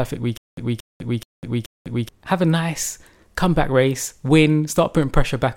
weekend have a nice comeback race, win, start putting pressure back